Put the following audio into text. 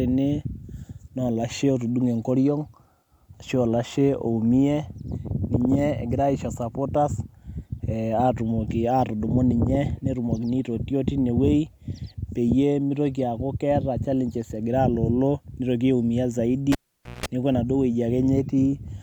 tene naa olashe otudung'e enkoriong' ashu olashe oumie, ninye egirai aisho supporters ee atumoki atudumu ninye netumokini aitotio tine woi peyie mitoki aaku keeta challenges egira alolo nitoki aiumia zaidi. Neeku enaduo woji enye ake etii,